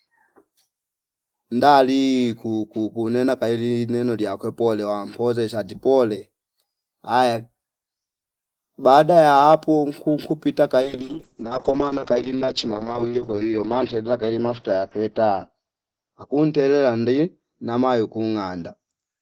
ndali ku- ku- kunena kaili neno liya kwepo woliwa pole shati pole aya baada ya hapo kupita kaili nakoma na kaili na chimama uwiyo kweio mantedle kaili mafuta yakweta aku ntelera ndi namayo kunganda